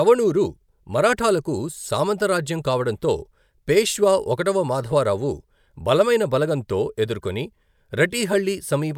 సవణూరు మరాఠాలకు సామంతరాజ్యం కావడంతో పేష్వా ఒకటవ మాధవరావు బలమైన బలగంతో ఎదుర్కొని రటీహళ్లి సమీపంలో